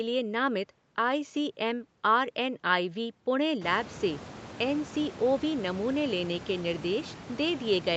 लिए नामित I C M R N I V Pune lab से एन सी ओ वी नमूने लेने के निर्देश दे दिए गए